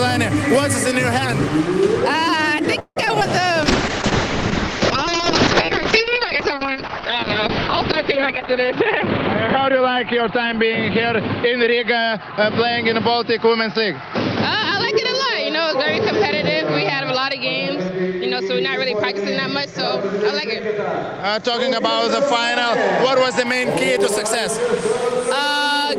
Šeilanė. What's in your hand? Uh, I think I won the all favorite team. I guess I won, I don't know, all-star team, I guess it is. How do you like your time being here in Riga, uh, playing in the Baltic Women's League? Uh, I like it a lot. You know, it's very competitive. We had a lot of games. know, so we're not really practicing that much, so I like it. Uh, talking about the final, what was the main key to success? Uh,